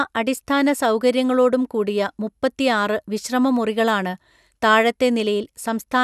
അടിസ്ഥാന സൗകര്യങ്ങളോടും കൂടിയ മുപ്പത്തിയാറ് വിശ്രമമുറികളാണ് താഴത്തെ നിലയിൽ സംസ്ഥാന